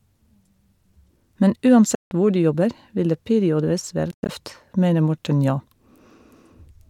Men uansett hvor du jobber , vil det periodevis være tøft , mener Morten Njå.